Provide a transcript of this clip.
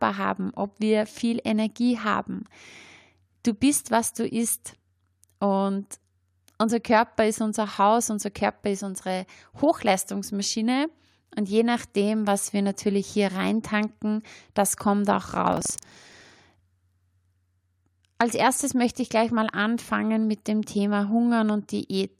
haben, ob wir viel Energie haben. Du bist, was du isst. Und unser Körper ist unser Haus, unser Körper ist unsere Hochleistungsmaschine. Und je nachdem, was wir natürlich hier reintanken, das kommt auch raus. Als erstes möchte ich gleich mal anfangen mit dem Thema Hungern und Diät.